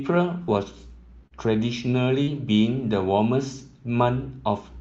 April was traditionally been the warmest month of